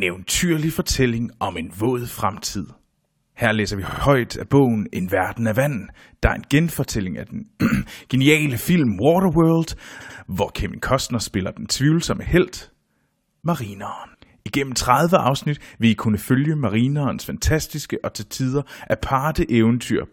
eventyrlig fortælling om en våd fremtid. Her læser vi højt af bogen En verden af vand, der er en genfortælling af den geniale film Waterworld, hvor Kevin Costner spiller den tvivlsomme held, marineren. Igennem 30 afsnit vil I kunne følge marinerens fantastiske og til tider aparte eventyr